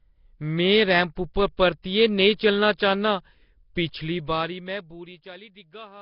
में रैंप उप्पर परतियै नेईं चलना चाह्न्नीं। पिछली बारी में बुरी चाल्ली डिग्गी ही।